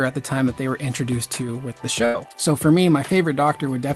at the time that they were introduced to with the show. So for me, my favorite doctor would